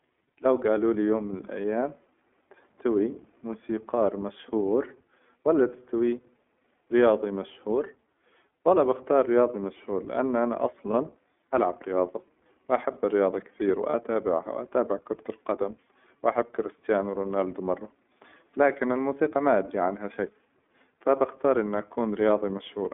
لو قالوا لي يوم من الأيام تستوي موسيقار مشهور ولا تستوي رياظي مشهور؟ والله باختار رياظي مشهور، لأن أنا أصلاً ألعب رياظة، وأحب الرياظة كثير، وأتابعها وأتابع كرة القدم وأحب كريستيانورونالدو مرة، لكن الموسيقى ما أدري عنها شي، فأختار إني أكون رياظي مشهور